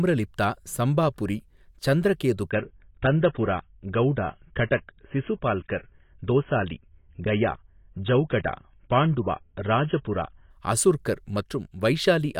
தம்ரலிப்தா, சம்பாபுரி, சந்திரகேதுகர், தந்தபுரா, கௌடா, கடக், சிசுபால்கர், தோசாலி, கயா, ஜௌகடா, பாண்டுவா, ராஜபுரா, அசுர்கர் மற்றும் வைஷாலி